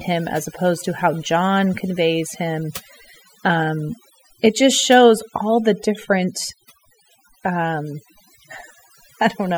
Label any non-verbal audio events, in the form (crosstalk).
him, as opposed to how John conveys him, um, it just shows all the different, um, (laughs) I don't